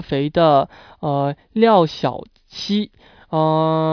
肥的，呃，廖小七，呃，